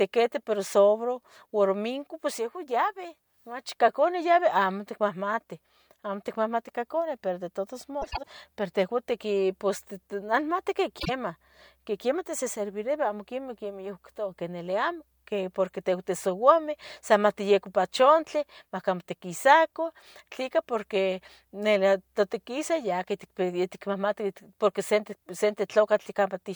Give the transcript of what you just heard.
tehtequete, pero soboro, uan domingo pos yaueh yaveh. nochi ihcacon yaveh amo. ticmahmateh Amo ticmahmate ica core pero. de todos modos pero tehuan, tiqui. pos neh nihmati que quiemah. que quiemah tiseservirevi, amo. quiemeh quiemeh yehuan ictoua que. nele amo Que porque tehuan tesouameh. san mahtiyeco pachontle. mahcamo tequisaco tlica. porque, ne tatiquisah. ya que tic, ticmahmate. porque sente, sente tlocatl. campa